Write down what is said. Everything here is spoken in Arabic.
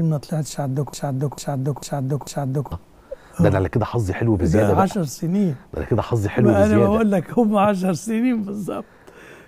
ما طلعتش عندكم الله آه. ده انا على كده حظي حلو بزياده بقى 10 سنين ده انا كده حظي حلو بزياده انا بقول لك هم 10 سنين بالظبط